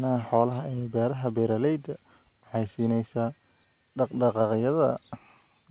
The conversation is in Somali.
caanaha xoolaha ee beeraha beeralayda waxay siinaysaa dhaq-dhaqaaqyada